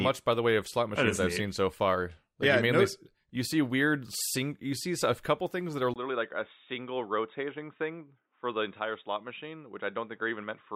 neat. much by the way of slot machines I've neat. seen so far. Like, yeah, you mainly. No, you see weird sing. You see a couple things that are literally like a single rotating thing for the entire slot machine, which I don't think are even meant for